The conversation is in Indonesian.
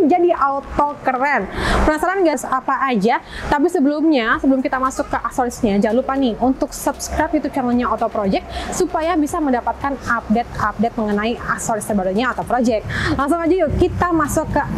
jadi auto keren. Penasaran nggak aksesoris apa aja? Tapi sebelumnya, sebelum kita masuk ke aksesorisnya, jangan lupa nih untuk subscribe YouTube channelnya Auto Project supaya bisa mendapatkan update-update mengenai aksesoris terbarunya Auto project. Langsung aja yuk kita masuk ke